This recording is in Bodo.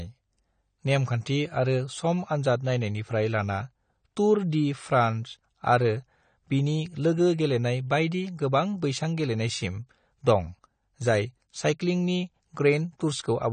नेमखान्थि आरो सम आन्जाद नायनायनिफ्राय लाना टूर डी फ्रांस आरो बिनि लोगो गेलेनाय बायदि गोबां-बैसां गेलेनायसिम दं, जाय साइक्लिंनि ग्रैण्ड टूर्सखौ